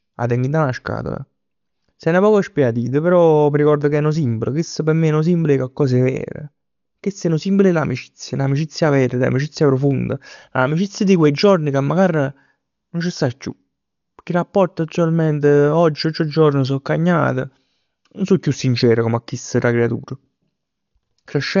'a teng dint 'a 'na scatola. S'è nu poc sbiadita, però m'arricord che è nu simbolo, chest p' me è nu simbolo e coccos 'e ver. Chest è nu simbolo 'e n'amicizia, n'amicizia vera, n'amicizia profonda. Amicizia di quei giorni che ammagar nun c' sta chiù. Che 'e rapport giornalment, oggi, oggi giorno so cagnat, nun so chiù sincer comm 'a chist da creatur. Crescenn